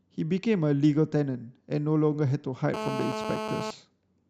he became a legal tenant and no longer had to hide from the inspectors